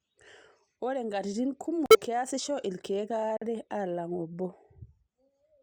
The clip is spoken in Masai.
Ore nkatitin kumok, keasisho ilkeek aare alang' obo.